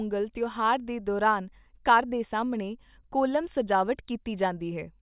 ਪੋਂਗਲ ਤਿਉਹਾਰ ਦੇ ਦੌਰਾਨ ਘਰ ਦੇ ਸਾਹਮਣੇ ਕੋਲਮ ਸਜਾਵਟ ਕੀਤੀ ਜਾਂਦੀ ਹੈ।